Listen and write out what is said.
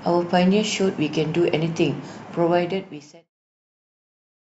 our pioneers showed we can do anything provided we set our minds to IT